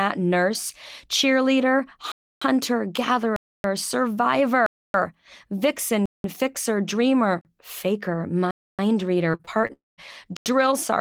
nurse, cheerleader, hunter, gatherer, survivor, vixen, fixer, dreamer, faker, mind reader, partner, drill